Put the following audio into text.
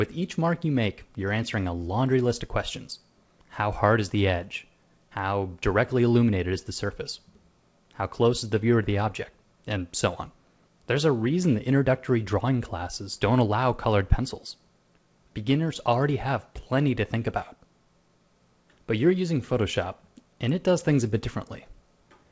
With each mark you make, you're answering a laundry list of questions. How hard is the edge? How directly illuminated is the surface? how close is the viewer to the object, and so on. There's a reason the introductory drawing classes don't allow colored pencils. Beginners already have plenty to think about. But you're using Photoshop, and it does things a bit differently.